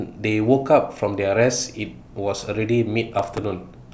they woke up from their rest IT was already midafternoon